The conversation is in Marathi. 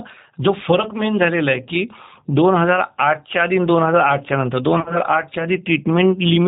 जो फरक मेन झालेला आहे की दोन हजार आठच्या आधी दोन हजार आठच्या नंतर दोन हजार आठच्या आधी ट्रीटमेंट